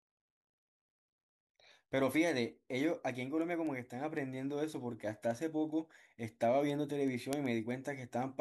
Pero fíjate, ellos aquí en Colombia como que están aprendiendo eso porque hasta hace poco estaba viendo televisión y me di cuenta que estaban